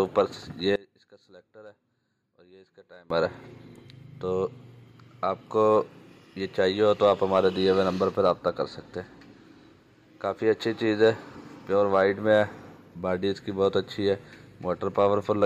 ऊपर ये इसका सिलेक्टर है और ये इसका टाइमर है तो आपको ये चाहिए हो तो आप हमारे दिए हुए नंबर पर रबता कर सकते हैं काफ़ी अच्छी चीज़ है प्योर वाइट में है बॉडी इसकी बहुत अच्छी है मोटर पावरफुल